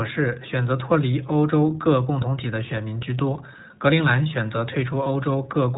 是选择脱离欧洲各共同体的选民居多，格陵兰选择退出欧洲各共